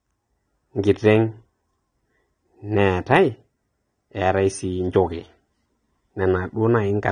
,Nkiteng' neetai eetai sii Nchokei nena duo naai inkarn